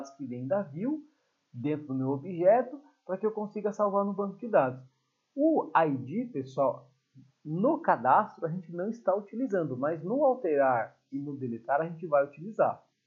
que vêm da view dentro do meu objeto para que eu consiga salvar no banco de dados. O ID, pessoal, no cadastro a gente não está utilizando, mas no alterar e no deletar a gente vai utilizar,